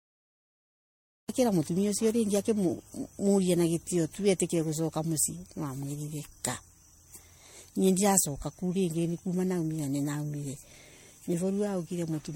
wingi akira mutumia ucio ringi akimuria na gitio itikire gucoka mucii niwomwerire kaa nie ndilasuka kuo lingi ninaumire kuu na ninathiirie nivo augire mutumia